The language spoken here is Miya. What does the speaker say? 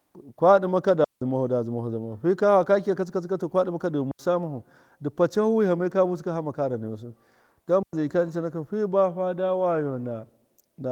kwa ɗɨmaka da zimafu da zimafu fika faka kiya katsi katsika a ɗɨma dɨ ghamusa ghamahu dɨ pacahu wiham kabusɨka hama kara nayusɨ hamba zai jika conakɨn fi bada wayo na